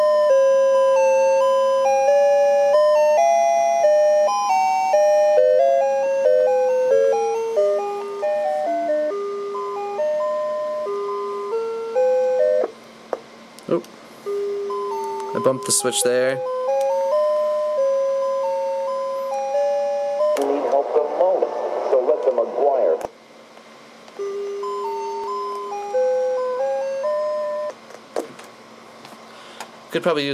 I bumped the switch there. Could probably use